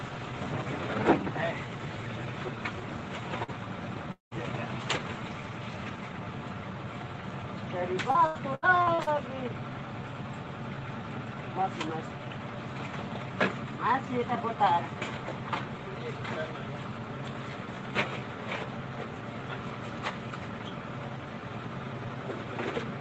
eh. batu lagi masih masih masih terputar eh,